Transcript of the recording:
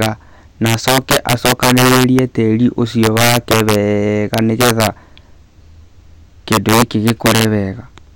na acoke acokanĩrĩrie tĩri ũcio wake wega nĩ getha kĩndũ gĩkĩ gĩkũre wega.